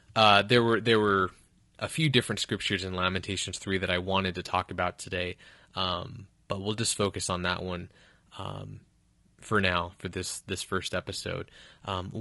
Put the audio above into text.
Uh, there were there were a few different scriptures in Lamentations three that I wanted to talk about today, um, but we'll just focus on that one um, for now for this this first episode. Um,